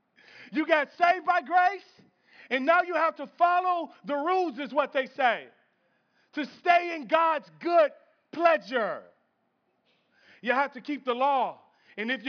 You got saved by grace, and now you have to follow the rules, is what they say, to stay in God's good pleasure. You have to keep the law, and if you